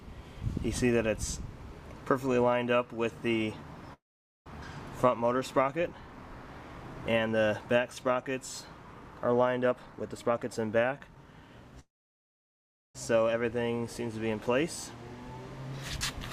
You see that it's perfectly lined up with the front motor sprocket and the back sprockets are lined up with the sprockets in back so everything seems to be in place